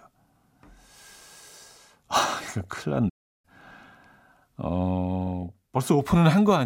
아, 이거 큰일 어, 벌써 오픈은 한 거